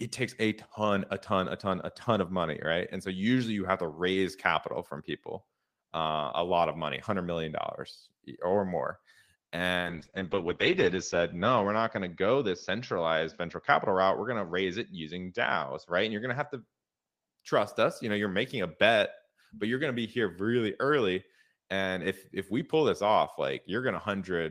it takes a ton a ton a ton a ton of money right and so usually you have to raise capital from people uh, a lot of money 100 million dollars or more and and but what they did is said no we're not going to go this centralized venture capital route we're going to raise it using daos right and you're going to have to trust us you know you're making a bet but you're going to be here really early and if if we pull this off like you're going to 100